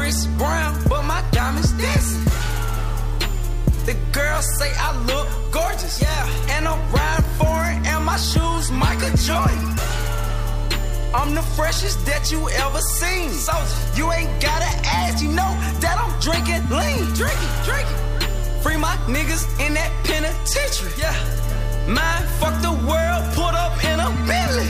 Chris Brown, but my diamonds dancing. The girls say I look gorgeous. Yeah. And I'm riding foreign, and my shoes Michael Jordan. I'm the freshest that you ever seen. So you ain't gotta ask, you know that I'm drinking lean. Drinking, drinking. Free my niggas in that penitentiary. Yeah. mind fuck the world, put up